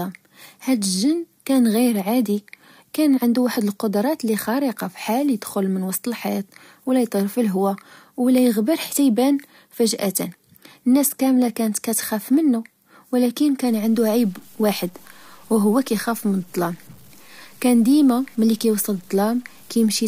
هاد جن كان غير عادي، كان عندو واحد القدرات لخارقة، فحال يدخل من وسط الحيط، ولا يطير في الهوا، ولا يغبر حتى يبان فجأة، الناس كاملة كانت كتخلف منو، ولكن كان عندو عيب واحد، وهو كخاف من الظلام، كان ديما ملي كوصل الظلام، كمشي